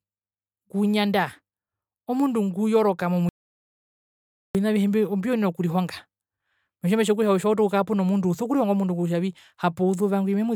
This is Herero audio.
ngunjanda? Omundu nguyoroka momuinjo? Ovina avihe mbi ombiuyenana okurihonga. Otjimetja okutja ove tjiwautu okukara kuna omundu usokurihonga omundu kutjavi hapo uzuva ngwi memuzire